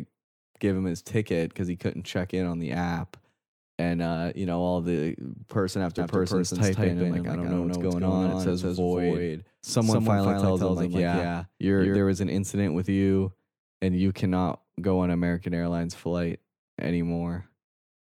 give him his ticket because he couldn't check in on the app. And uh, you know, all the person after person's typing and like, I don't know what's going on. It says void. Someone finally tells him like, yeah, you're there was an incident with you, and you cannot go on American Airlines flight anymore.